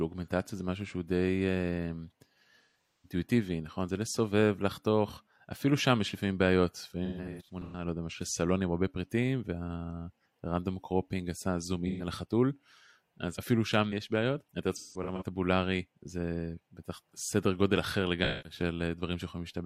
אוגמנטציה זה משהו שהוא די אה, אינטואיטיבי, נכון? זה לסובב, לחתוך, אפילו שם יש לפעמים בעיות, לפעמים אה, יש תמונה, לא יודע, של סלון עם הרבה פריטים, והרנדום קרופינג עשה זום החתול, אז אפילו שם יש בעיות. אני מתאר לעצמי שבעולם הטבולרי זה בטח סדר גודל אחר לגמרי של אה, דברים שיכולים